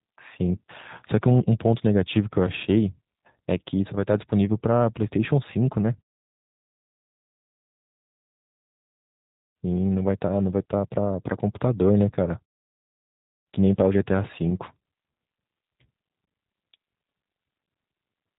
Sim. Só que um, um ponto negativo que eu achei é que isso vai estar disponível para PlayStation cinco, né? E não vai estar, não vai estar para para computador, né, cara? Que nem tá o GTA V.